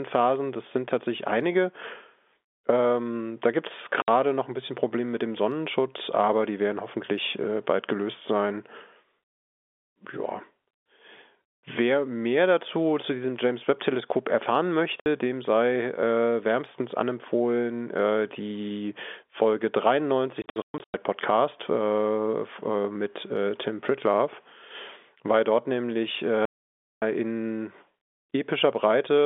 Phasen, das sind tatsächlich einige. Ähm, da gibt es gerade noch ein bisschen Probleme mit dem Sonnenschutz, aber die werden hoffentlich äh, bald gelöst sein. Ja. Wer mehr dazu zu diesem James Webb Teleskop erfahren möchte, dem sei äh, wärmstens anempfohlen äh, die Folge 93 des Raumzeit Podcast äh, äh, mit äh, Tim Pritlove, weil dort nämlich äh, in epischer Breite